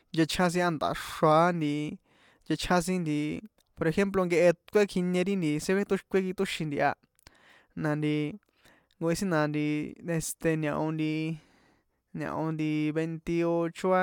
nchechján sin á nda̱xra á nchechján sin por ejemplo nkehe kuékjinie ri sin kuétoxin ntia na nti nkojin sin na nti desde ñao nti ñao nti veintiocho á